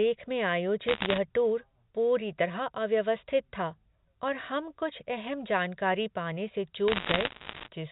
रेख में आयोजित यह टूर पूरी तरह अव्यवस्थित था और हम कुछ अहम जानकारी पाने से चूक गए